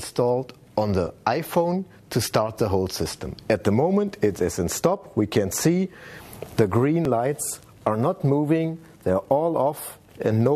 installed on the iPhone to start the whole system. At the moment it is in stop. We can see the green lights are not moving, they're all off and no